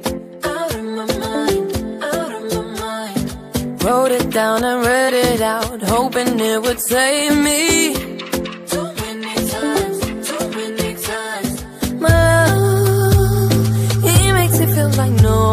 Out of my mind, out of my mind. Wrote it down and read it out, hoping it would save me. Too many times, too many times. My love, he makes me feel like